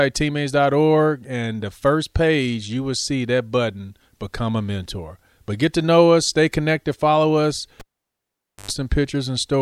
teammates.org, and the first page, you will see that button, Become a Mentor. But get to know us, stay connected, follow us. posting pictures and